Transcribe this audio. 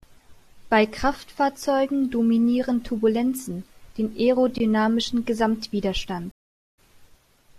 Bei Kraftfahrzeugen dominieren Turbulenzen den aerodynamischen Gesamtwiderstand.